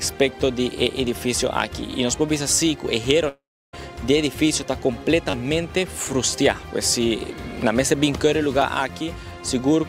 respecto de eh, edifício aqui e nos podemos así que o de edifício está completamente frustrado. pois se na mesa bien quiere lugar aqui seguro